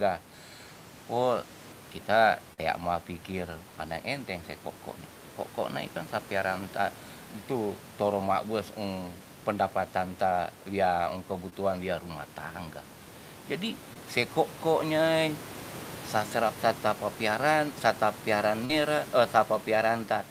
wo kita tea ma pikir pandang enteng se ko'ko nai ko'ko nai kan sa piaran ta tu toro ma wes em pendapatan ta wia kebutuhan wia rumah tangga jadi se ko'ko nai sa sera serta ma piaran serta piara nera sapa piaran ta